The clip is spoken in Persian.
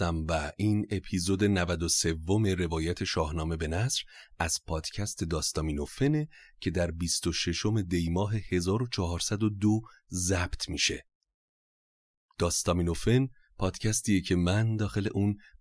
و این اپیزود 93 روایت شاهنامه به نصر از پادکست داستامینوفنه که در 26 دیماه 1402 ضبط میشه. داستامینوفن پادکستیه که من داخل اون